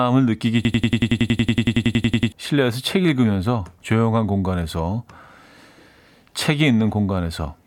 느끼기 실내에서 책 읽으면서 조용한 공간에서 책이 있는 공간에서